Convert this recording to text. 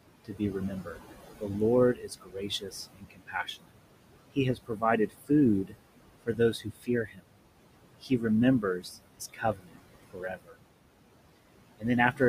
to be remembered. The Lord is gracious and compassionate. He has provided food for those who fear him. He remembers his covenant forever. And then, after